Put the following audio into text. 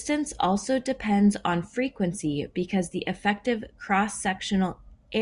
also depends on frequency because the effective cross-sectional